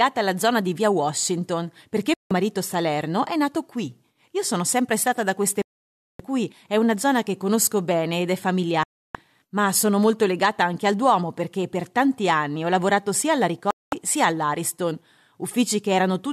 legata alla zona di via Washington, perché marito Salerno è nato qui. Io sono sempre stata da queste cui è una zona che conosco bene ed è familiare. Ma sono molto legata anche al Duomo perché per tanti anni ho lavorato sia alla Ricordi sia all'Ariston uffici che erano